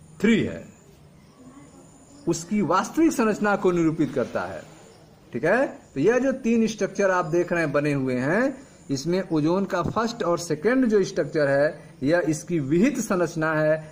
three है उसकी वास्तविक संरचना को निरूपित करता है ठीक है तो यह जो तीन स्ट्रक्चर आप देख रहे हैं बने हुए हैं इसमें ओजोन का फर्स्ट और सेकेंड जो स्ट्रक्चर है यह इसकी विहित संरचना है